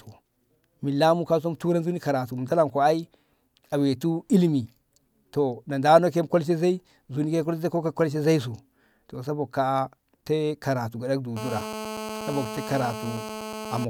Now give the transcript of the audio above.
millamu kason tura nzuni karatu ɗolanko ai a wetu ilimi to na ɗano ke ki kolshe zei nzuni ke ki kolshe ko ke kolshe zaisu to saboka'a te karatu gaɗak dudura ka botti karatu a